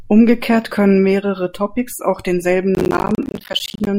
Umgekehrt können mehrere Topics auch denselben Namen in verschiedenen